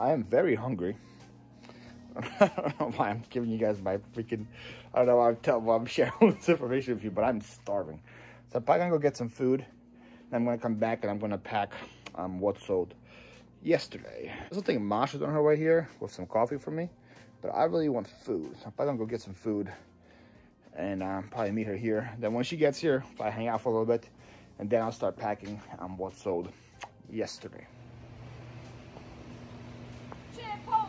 I am very hungry. I don't know why I'm giving you guys my freaking, I don't know why I'm, telling, why I'm sharing this information with you, but I'm starving. So I'm probably gonna go get some food. And I'm gonna come back and I'm gonna pack um, what sold yesterday. There's something Mash is on her way here with some coffee for me, but I really want food. So I'm probably gonna go get some food and um, probably meet her here. Then when she gets here, I hang out for a little bit and then I'll start packing on um, what sold yesterday. Chipotle,